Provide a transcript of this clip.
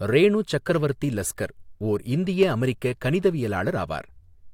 ரேணு சக்கரவா்த்தி லஸ்கா் ஓா் இந்திய அமெரிக்க கணிதவியலாளர் ஆவார்.